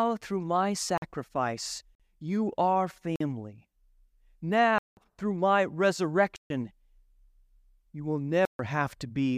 through my sacrifice, you are family now through my resurrection, you will never have to be